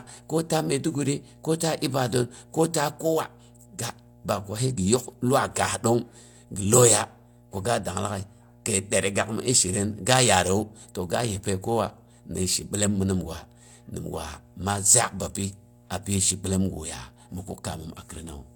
ko ta maiduguri, ko ta ibadan ko ta kowa. Ga ba ko sai ghi yok luwayi kaah ɗong ghi loya ku ga dang laghai- kai dari gaak mi ishirin ga yaraiwu to ga yih pai kowa ni shi ɓellem mi nimgwa, nimgwa ma zaagh bapi api shi ɓellem gu ya mi kuk kammom a khinnawu.